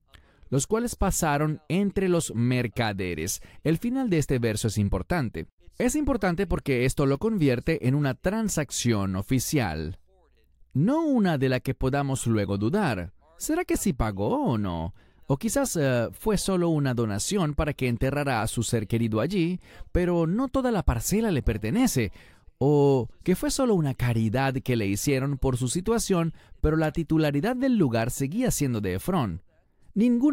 los cuales pasaron entre los mercaderes. El final de este verso es importante. Es importante porque esto lo convierte en una transacción oficial, no una de la que podamos luego dudar. ¿Será que sí pagó o no? O quizás eh, fue solo una donación para que enterrara a su ser querido allí, pero no toda la parcela le pertenece. O que fue solo una caridad que le hicieron por su situación, pero la titularidad del lugar seguía siendo de Efrón ninguna